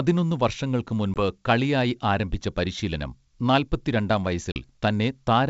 പതിനൊന്നു വർഷങ്ങൾക്ക് മുൻപ് കളിയായി ആരംഭിച്ച പരിശീലനം നാൽപ്പത്തിരണ്ടാം വയസ്സിൽ തന്നെ